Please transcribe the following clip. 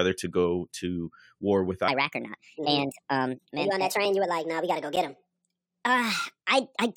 to go to war with Iraq or not. Mm-hmm. And um, man, were you on that, train, you were like, "Nah, we got to go get them." Uh I I